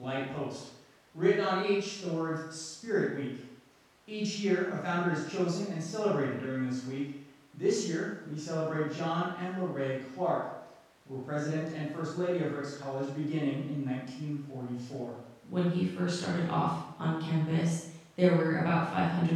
light post. Written on each, the words Spirit Week. Each year, a founder is chosen and celebrated during this week. This year, we celebrate John and Lorraine Clark, who were president and first lady of Ricks College beginning in 1944. When he first started off on campus, there were about 500